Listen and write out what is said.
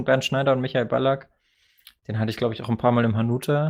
Bernd Schneider und Michael Ballack. Den hatte ich, glaube ich, auch ein paar Mal im Hanuta.